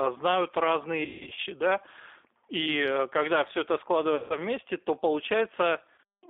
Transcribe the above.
знают разные вещи, да. И э, когда все это складывается вместе, то получается